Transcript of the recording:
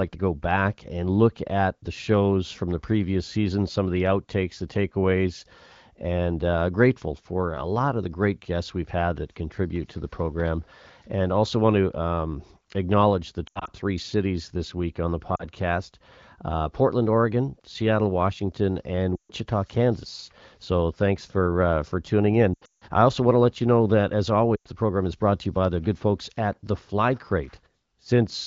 like to go back and look at the shows from the previous season, some of the outtakes, the takeaways, and uh, grateful for a lot of the great guests we've had that contribute to the program. And also want to um, acknowledge the top three cities this week on the podcast uh, Portland, Oregon, Seattle, Washington, and Wichita, Kansas. So thanks for uh, for tuning in. I also want to let you know that, as always, the program is brought to you by the good folks at the Fly Crate. Since